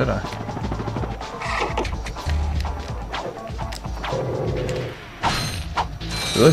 did I? Really?